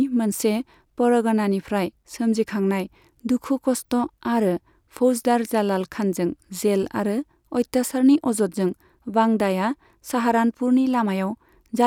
मोनसे परगनानिफ्राय सोमजिखांनाय दुखु खस्ट आरो फौजदार जालाल खानजों जेल आरो अत्यासारनि अजदजों, बांदाया साहारानपुरनि लामायाव